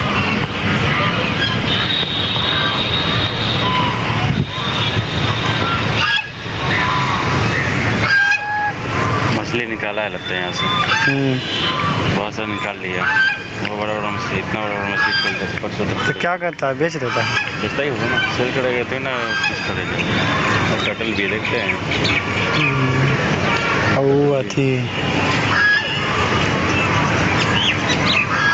मछली निकाला है लगता है यहाँ से हम्म। बहुत सारा निकाल लिया वो बड़ा बड़ा मछली इतना बड़ा बड़ा मछली खोल परसों तो क्या करता है बेच देता है बेचता ही होगा ना सेल करेगा तो ना कुछ करेगा कटल भी देखते हैं और हम्म। अथी